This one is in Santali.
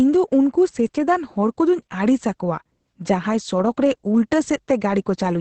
ᱤᱧᱫᱚ ᱩᱱᱠᱩ ᱥᱮᱪᱮᱫᱟᱱ ᱦᱚᱲ ᱠᱚᱫᱚᱧ ᱟᱹᱲᱤᱥ ᱟᱠᱚᱣᱟ ᱡᱟᱦᱟᱭ ᱥᱚᱲᱚᱠ ᱨᱮ ᱩᱞᱴᱟᱹ ᱥᱮᱡᱽᱛᱮ ᱜᱟᱹᱰᱤ ᱠᱚ ᱪᱟᱹᱞᱩᱭᱟ